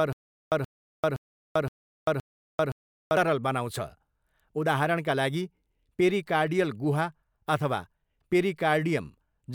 जनावरहरूको सरल बनाउँछ। उदाहरणका लागि, पेरिकार्डियल गुहा अथवा पेरिकार्डियम,